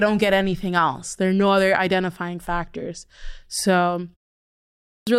don't get anything else. There are no other identifying factors. So